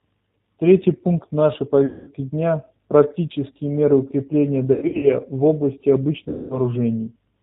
Третий пункт нашей повестки дня — «Практические меры укрепления доверия в области обычных вооружений».